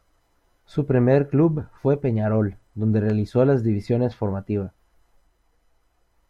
Su primer club fue Peñarol, donde realizó las divisiones formativa.